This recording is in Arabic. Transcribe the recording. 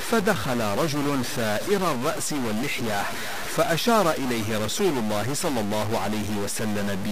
فدخل رجل ثائر الراس واللحيه فاشار اليه رسول الله صلى الله عليه وسلم